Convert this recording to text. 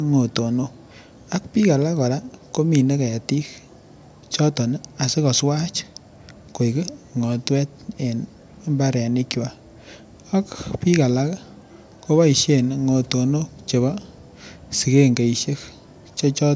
ngotonok ak biik alak komine ketik choton asikoswach koik ngotwet en mbaronikwak ak biik alak koboishen ngotonok chebo sikengeishek chechoton